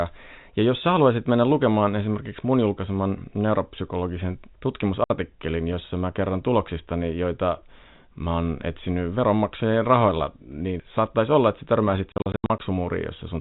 Ja jos sä haluaisit mennä lukemaan esimerkiksi mun julkaiseman neuropsykologisen tutkimusartikkelin, jossa mä kerron tuloksistani, joita mä oon etsinyt veronmaksajien rahoilla, niin saattaisi olla, että sä törmäisit sellaiseen maksumuuriin, jossa sun